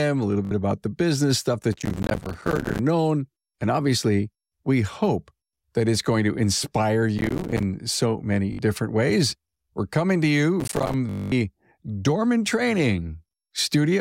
a little bit about the business stuff that you've never heard or known. And obviously, we hope that it's going to inspire you in so many different ways. We're coming to you from the Dorman Training Studio,